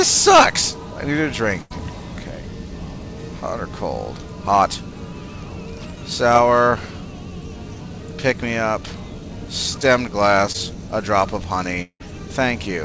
sucks. I need a drink. Okay. Hot or cold? Hot. Sour. Pick me up. Stemmed glass. A drop of honey. Thank you.